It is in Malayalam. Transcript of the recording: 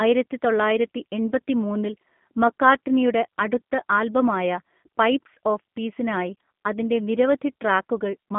ആയിരത്തിതൊള്ളായിരത്തിഎണ്‍പത്തിമൂന്നില്‍ മക്കാർട്ട്നിയുടെ അടുത്ത ആൽബമായ പൈപ്സ് ഓഫ് പീസിനായി അതിന്റെ നിരവധി ട്രാക്കുകൾ